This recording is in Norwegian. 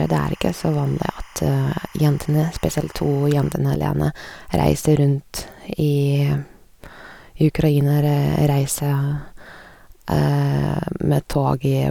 det er ikke så vanlig at jentene, spesielt to jentene alene, reiser rundt i i Ukraina eller reise med tog i